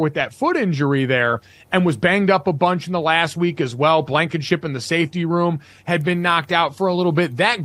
with that foot injury there and was banged up a bunch in the last week as well. Blankenship in the safety room had been knocked out for a little bit. That